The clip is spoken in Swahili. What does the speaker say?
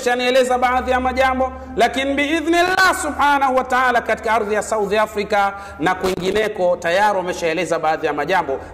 washanieleza baadhi ya majambo, lakini biidhnillah subhanahu wa ta'ala, katika ardhi ya South Africa na kwingineko tayari wameshaeleza baadhi ya majambo